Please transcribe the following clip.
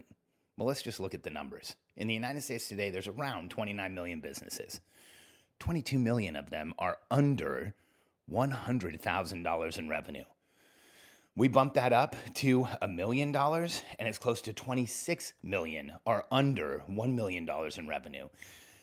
Well, let's just look at the numbers. In the United States today, there's around 29 million businesses. 22 million of them are under $100,000 in revenue. We bumped that up to a million dollars, and it's close to 26 million are under $1 million in revenue.